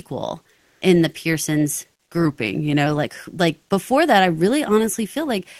equal in the Pearsons' grouping, you know, like like before that I really honestly feel like